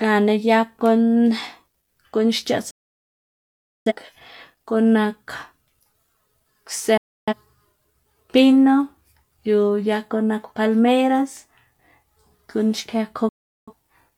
gana yag guꞌn guꞌn xc̲h̲aꞌzë guꞌn nakzë pino, yu yag guꞌn nak palmeras, guꞌn xkë kok